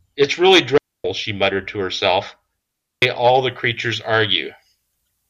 ‘It’s really dreadful,’ she muttered to herself, all the creatures argue’.